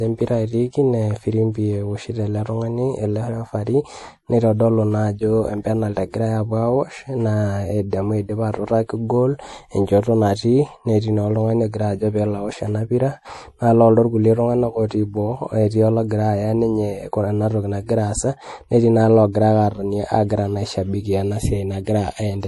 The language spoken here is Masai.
empira etiiki nee efirimbi ewoshito ele tung'ani ele refarii, nitodolu naa ajo empenalt egirai aapuo aawosh naa edamu idipa aatutaki engoal enjoto natii netii naa oltung'ani ogira ajo peelo awosh ena pira naa nooldo irkulie tung'anak otii boo, eti olagira aya ninye ena toki nagira aasa netii naa logira ake atoni agira naa aishabikia ena siai nagira